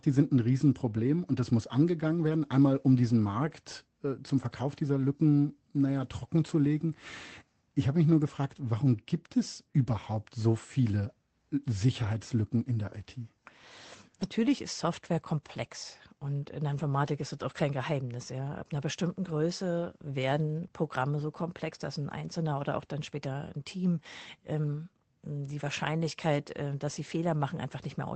die sind ein Riesenproblem und das muss angegangen werden, einmal um diesen Markt äh, zum Verkauf dieser Lücken, naja, trocken zu legen. Ich habe mich nur gefragt, warum gibt es überhaupt so viele Sicherheitslücken in der IT? Natürlich ist Software komplex und in der Informatik ist das auch kein Geheimnis. Ja. Ab einer bestimmten Größe werden Programme so komplex, dass ein Einzelner oder auch dann später ein Team ähm, ähm, die Wahrscheinlichkeit, äh, dass sie Fehler machen, einfach nicht mehr